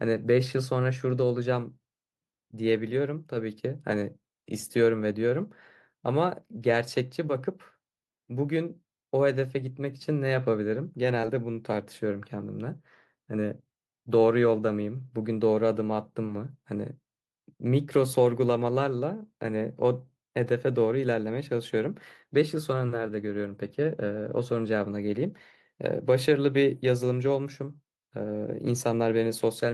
Hani 5 yıl sonra şurada olacağım diyebiliyorum tabii ki. Hani istiyorum ve diyorum. Ama gerçekçi bakıp bugün o hedefe gitmek için ne yapabilirim? Genelde bunu tartışıyorum kendimle. Hani doğru yolda mıyım? Bugün doğru adımı attım mı? Hani mikro sorgulamalarla hani o hedefe doğru ilerlemeye çalışıyorum. 5 yıl sonra nerede görüyorum peki? Ee, o sorunun cevabına geleyim. Ee, başarılı bir yazılımcı olmuşum. Ee, insanlar beni sosyal